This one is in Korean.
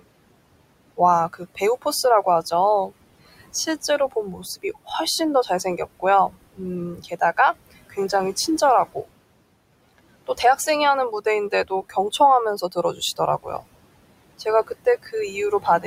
와 그 배우 포스라고 하죠. 실제로 본 모습이 훨씬 더 잘생겼고요. 음, 게다가 굉장히 친절하고 또 대학생이 하는 무대인데도 경청하면서 들어주시더라고요. 제가 그때 그 이유로